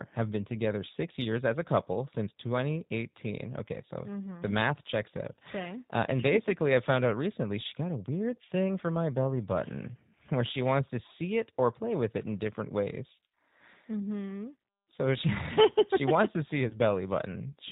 have been together six years as a couple since 2018. Okay, so mm-hmm. the math checks out. Okay. Uh, and basically, I found out recently she got a weird thing for my belly button where she wants to see it or play with it in different ways. Mm-hmm. So she she wants to see his belly button. She